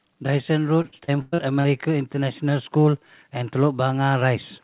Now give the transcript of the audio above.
Dyson Road Stamford American International School and Telok Blangah Rise